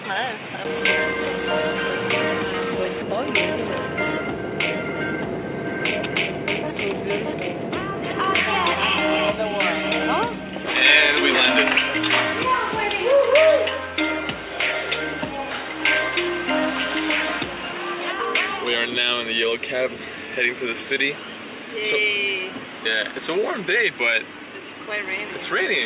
That's nice. It's like fun, heading to the city. Yay. So, yeah, it's a warm day, but it's quite rainy. It's raining.